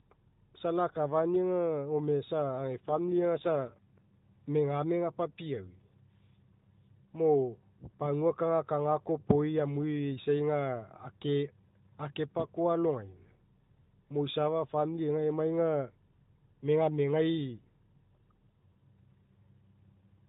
isa lakafania aga gome isa ega famili aga isa megamega papiaui mo pagua kagakaga kopoi amui eisai aga ake akepakoa alogaina. Mo isafa famili ega emai aga megamegai